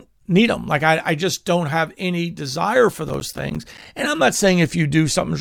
need them. Like I, I just don't have any desire for those things. And I'm not saying if you do something's